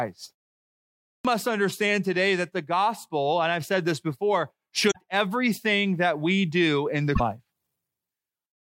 Christ. must understand today that the gospel, and I've said this before, should everything that we do in the life.